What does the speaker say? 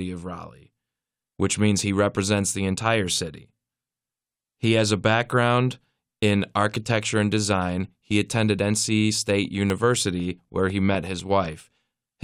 of Raleigh, which means he represents the entire city. He has a background in architecture and design. He attended NC State University, where he met his wife.